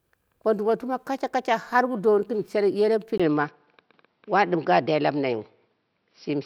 womboruma kashakasha har wu donnu gɨn yerei pinen ma wani ɗɨm ga dai lamnaiyin shini